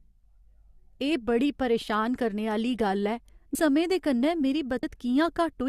एह् बड़ी परेशान करने आह्‌ली गल्ल ऐ समें दे कन्नै मेरी बचत कि'यां घट्ट